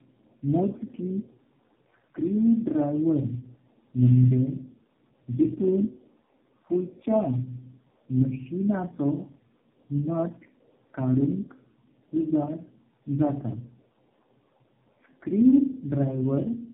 मोजकी स्क्रूड्रायव्हर मोंचेन जितून फूइचाइ मेचिनाचो नाट काडुंक उजार जाता। स्क्रूड्रायव्हर